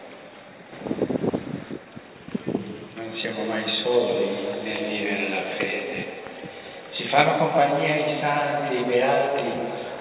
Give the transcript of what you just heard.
Non siamo mai soli nel vivere la fede. Ci fanno compagnia i santi, i beati,